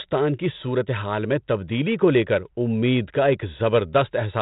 کی صورتحال میں تبدیلی کو لے کر امید کا ایک زبردست احساس